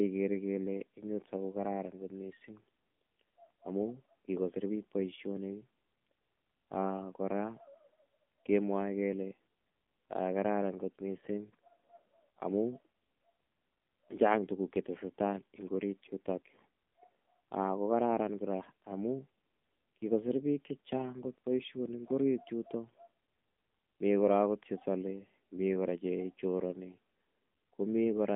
kekere kole eng' yutol ko kararan missing' amu kikosir piik poishonik kora kemwae kele kararan kot missing' amun chang' tuguk che tese tai eng' orit yutok. Ko kararan kora amun kikosir piik che chang' kot poishonik en orit yutok. Mi kora agot che sale, mi kora che chorani, komi kora